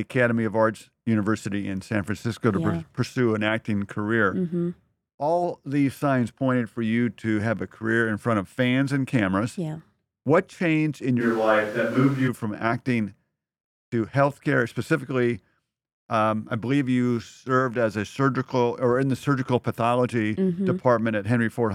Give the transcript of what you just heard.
academy of arts university in san francisco to yeah. pr- pursue an acting career mm-hmm all these signs pointed for you to have a career in front of fans and cameras. Yeah. What changed in your life that moved you from acting to healthcare, specifically? Um, I believe you served as a surgical or in the surgical pathology mm-hmm. department at Henry Ford